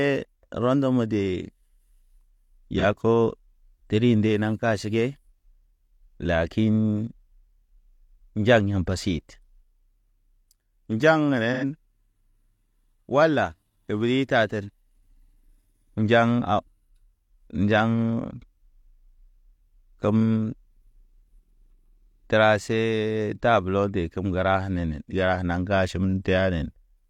rɔndɔme de, ya ko tiri nde naŋ ka ʃege, lakiin njag yaŋ pasit. Njaŋ ren wala de veri taten njaŋ a njaŋ kem, trase tablo de kem. Tum gəra nenen ɗiya naŋ gaʃem teyanen.